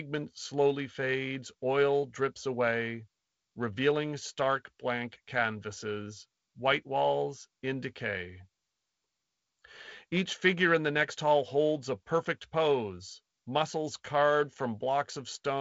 pigment slowly fades, oil drips away, revealing stark blank canvases, white walls in decay. Each figure in the next hall holds a perfect pose, muscles carved from blocks of